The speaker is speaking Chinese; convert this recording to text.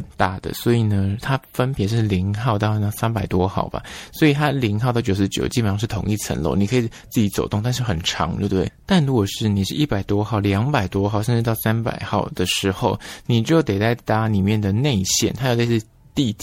大的，所以呢，它分别是零号到那三百多号吧，所以它零号到九十九基本上是同一层楼，你可以自己走动，但是很长，对不对？但如果是你是一百多号、两百多号，甚至到三百号的时候，你就得在搭里面的内线，它有类似。地